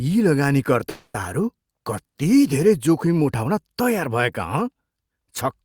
यी लगानीकर्ताहरू कति धेरै जोखिम उठाउन तयार भएका, हँ? छक्क